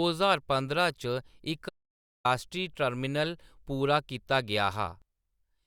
ज्हार पंदरां च इक अंतर्राश्ट्री टर्मिनल पूरा कीता गेआ हा,